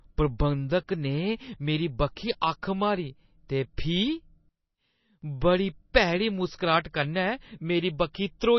प्रबंधक ने मेरी बक्खी अक्ख मारी ते फ्ही बड़ी भैड़ी मुसकराह्ट कन्नै मेरी बक्खी